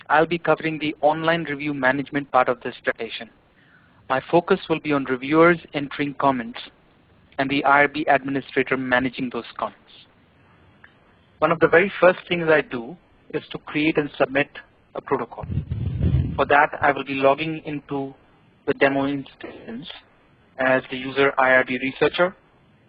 I'll be covering the online review management part of this presentation. My focus will be on reviewers entering comments and the IRB administrator managing those comments. One of the very first things I do is to create and submit a protocol. For that, I will be logging into the demo instance as the user IRB researcher.